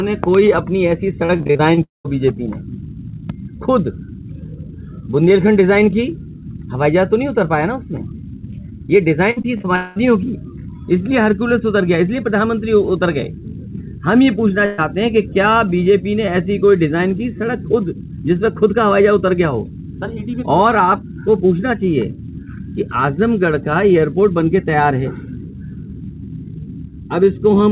उन्होंने कोई अपनी ऐसी सड़क डिज़ाइन बीजेपी ने खुद बुंदेलखंड डिज़ाइन की हवाई जहाज़ तो नहीं उतर पाया ना उसमें ये डिज़ाइन थी समाजवादियों की इसलिए हरकुलस उतर गया इसलिए प्रधानमंत्री उतर गए हम ये पूछना चाहते हैं कि क्या बीजेपी ने ऐसी कोई डिज़ाइन की सड़क खुद जिस पर खुद का हवाई जहाज उतर गया हो और आपको पूछना चाहिए कि आजमगढ़ का एयरपोर्ट बन के तैयार है अब इसको हम